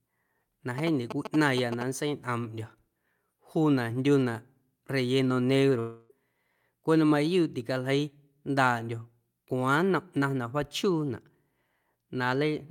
na jeeⁿ ñecwiꞌnaⁿya na nntseiñꞌoomꞌndyo̱ juunaꞌ jndyunaꞌ relleno negro cweꞌ na mayuuꞌ ticaljeii jndaaꞌndyo̱ cuaaⁿ nnom ꞌnaⁿ na wjaachuunaꞌ na